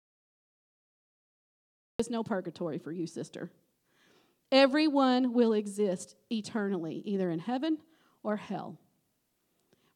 is no purgatory for you, sister. Everyone will exist eternally, either in heaven or hell.